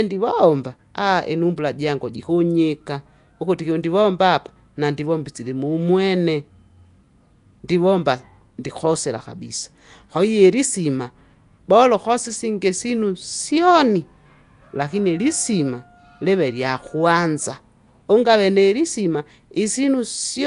ndivomba inumbula jango jikunyika, ukuti kyondivomba apa? nandivombe isilimumwene. Ndivombake, ndikosela kabisa, kwahiyo ilisima, bora ukose isingi sinu nsyoni lakini ilsisima, live lyakwanza, ungave nilisima isinu